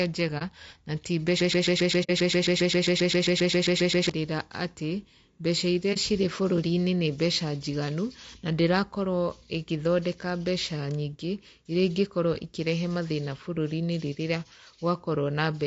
njega, na ti mbeca ĩtigagĩrĩra atĩ, mbeca irĩa cirĩ bũrũri-inĩ nĩ mbeca njiganu, na ndĩrakorwo ĩkĩthondeka mbeca nyingĩ, irĩa ingĩkorwo ikĩrehe mathĩna bũrũri-inĩ rĩrĩa, gwakorwo na